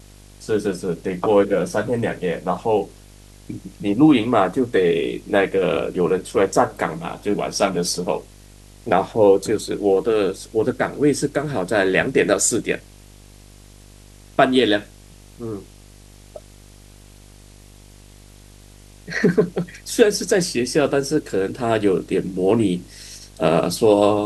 是是是，得过一个三天两夜，然后你露营嘛，就得那个有人出来站岗嘛，就晚上的时候，然后就是我的我的岗位是刚好在两点到四点，半夜两，嗯。虽然是在学校，但是可能它有点模拟，呃，说